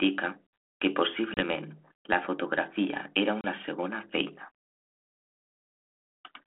indica que possiblement la fotografia era una segona feina.